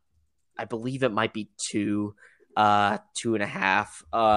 I believe it might be two, uh, two and a half. Uh,